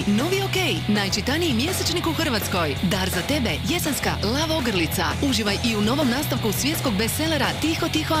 novi OK, najčitaniji mjesečnik u Hrvatskoj. Dar za tebe, jesanska lava ogrlica. Uživaj i u novom nastavku svjetskog bestsellera Tiho Tiho